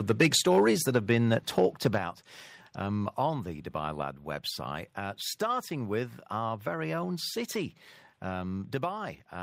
of the big stories that have been uh, talked about um, on the Dubai Lad website, uh, starting with our very own city, um, Dubai, um,